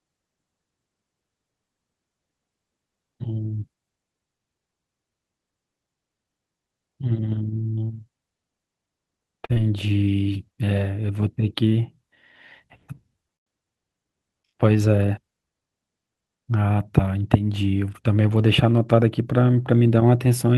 Hum, hum, entendi. É, eu vou ter que. Pois é. Ah, tá, entendi. Eu também vou deixar anotado aqui para para me dar uma atenção a